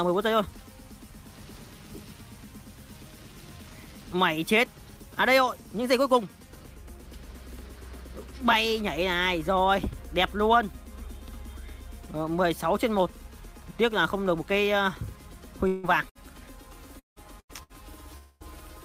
14 giây thôi Mày chết À đây rồi, những giây cuối cùng Bay nhảy này, rồi Đẹp luôn ờ, 16 trên 1 Tiếc là không được một cái uh, huy chương vàng